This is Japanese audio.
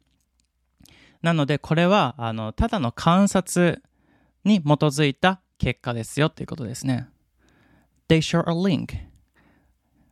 なのでこれはあのただの観察に基づいた結果ですよっていうことですね。They show a link.